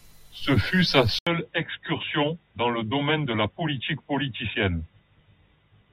Ce fut sa seule excursion dans le domaine de la politique politicienne.